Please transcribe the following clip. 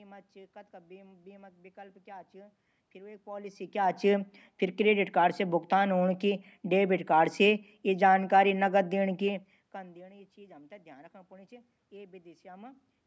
कीमत च बीमा विकल्प क्या च। फिर पॉलिसी क्या च। फिर य भी दिकण की भुगतान क्रेडिट कार्ड से या डेबिट कार्ड से हो। नकद दीण की य सब कुछ ये विधी से हम